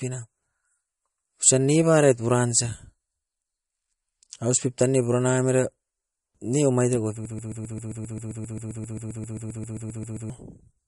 pinam. Osa nibaret buran isa, aus pep tan ne buran namera niomait teko tuiran.